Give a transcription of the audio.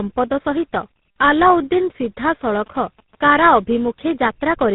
ସମ୍ପଦ ସହିତ ଆଲାଉଦ୍ଦିନ୍ ସିଧାସଳଖ କାରା ଅଭିମୁଖେ ଯାତ୍ରା